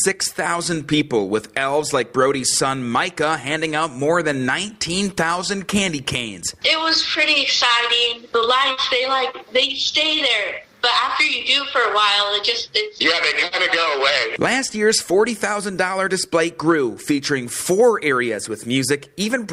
26,000 people, with elves like Brody's son Micah handing out more than 19,000 candy canes. It was pretty exciting. The lights, they like, they stay there but after you do for a while, it just it's yeah, they kind Last year's $40,000 display grew, featuring four areas with music. Even